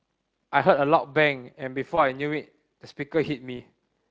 I heard a loud bang and before I knew it the speaker hit me